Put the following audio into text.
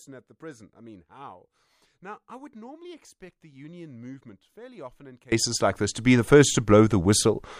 at the prison. I mean, how? Now, I would normally expect the union movement, fairly often in cases like this, to be the first to blow the whistle.